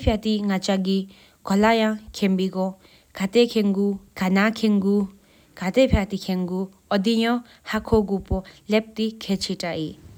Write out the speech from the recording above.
གོ་ལ་ཡེ་མེད་རྗེས་ རེ་འཛིན་བརྡ་ རེ་ཆ་ཁྱེ་ཅི་ཧེ།